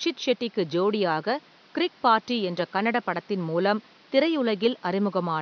ரக்ஷித் ஷெட்டிக்கு ஜோடியாக கிரிக் பார்ட்டி என்ற கன்னட படத்தின் மூலம் திரையுலகில் அறிமுகமானார்.